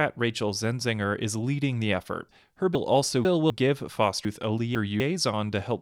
Rachel Zenzinger is leading the effort. Her bill will also give foster youth a liaison to help